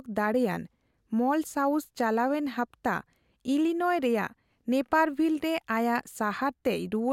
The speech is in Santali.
ᱫᱟᱲᱮᱭᱟᱱ ᱢᱚᱞᱚ ᱥᱟᱣᱩᱥ ᱪᱟᱞᱟᱣᱮᱱ ᱦᱟᱯᱛᱟ ᱤᱞᱤᱱᱚᱭ ᱨᱮᱭᱟᱜ ᱱᱮᱯᱟᱨᱵᱷᱤᱞ ᱨᱮ ᱟᱭᱟᱜ ᱥᱟᱦᱟᱨ ᱛᱮᱭ ᱨᱩᱣᱟᱹᱲ